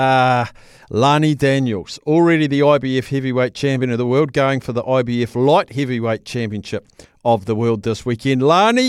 uh, Lani Daniels, already the IBF heavyweight champion of the world, going for the IBF light heavyweight championship of the world this weekend. Lani,